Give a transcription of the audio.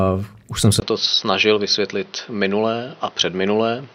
už jsem se to snažil vysvětlit minule a předminule,